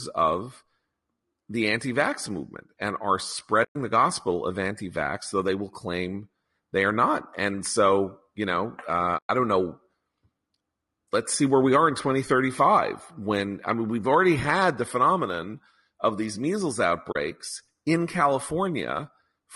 of the anti-vax movement and are spreading the gospel of anti-vax though they will claim they are not and so you know uh, i don't know let's see where we are in 2035 when i mean we've already had the phenomenon of these measles outbreaks in california